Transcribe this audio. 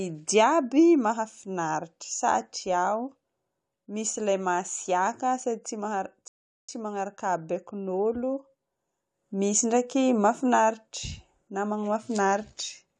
io jiaby mahafinaritry satria misy ilay masiaka sady tsy maha- sady tsy magnaraka bekon'olo, misy ndraiky mahafinaritry. Namagna mahafinaritry.